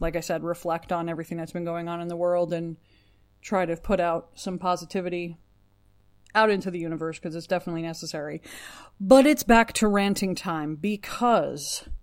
like I said, reflect on everything that's been going on in the world and try to put out some positivity out into the universe because it's definitely necessary. But it's back to ranting time because